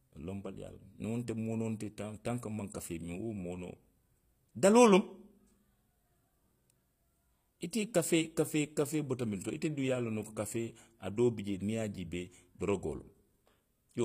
lonbaliyaa loŋ. Niŋ wonteŋ moonoo, nte, taŋ, tanko nmaŋ kafee miŋ, wo moonoo, daloo loŋ. ite kafee, kafee, kafee bota mintoo lee. ite duŋ ye a loŋ ne ko kafee, a doo bi jee niŋ i ye a jiibee. dorokoo loŋ.